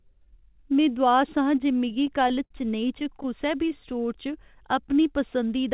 में दुआस आं जे मिगी कल्ल चेन्नई च कुसै बी स्टोर च अपनी पसंदीदा